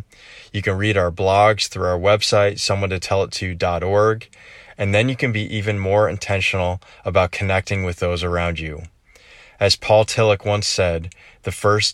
You can read our blogs through our website, someone to tell it to.org. And then you can be even more intentional about connecting with those around you. As Paul Tillich once said, the first